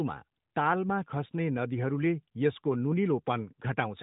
तालमा खस्ने नदीहरूले यसको नुनिलोपन घटाउँछन्।